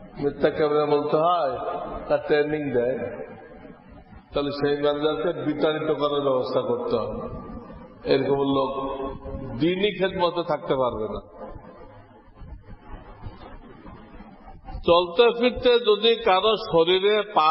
মিথ্যা কেমনে বলতে হয় তার ট্রেনিং দেয় তাহলে সেই বান্দাকে বিতাড়িত করার ব্যবস্থা করতে হবে এরকম লোক দিনই খেদমতে থাকতে পারবে না চলতে ফিরতে যদি কারো শরীরে পা